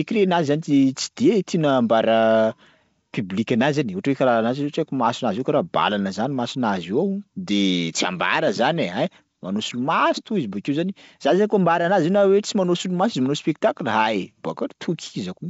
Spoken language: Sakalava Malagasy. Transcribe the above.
secret-nazy zany tsy tsy de tiana ambara plublic-nazy zany ohatry hoe karahanazy io tsy haiko masonazy io karaha balana zany masonazy ao de tsy ambara zany e. Ay! manao solomaso to izy bakeo zany za zany kô mbaranazy io na hoe tsy manao solomaso izy manao spectacle ay bakeo tokizako